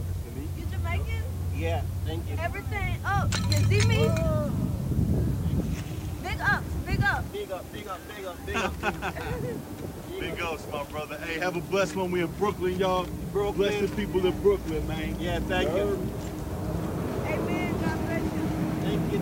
That's for me. You Jamaican? Yeah, thank you. Everything. Oh, you see me? Oh up. Big up, big up, big up, big up. big, ups, up. my brother. Hey, have a blessed one. We in Brooklyn, y'all. Brooklyn. people in Brooklyn, man. Yeah, thank Girl. you. Amen. God bless you. Thank you,